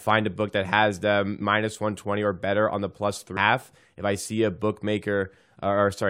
find a book that has them minus 120 or better on the plus three half. If I see a bookmaker or sorry,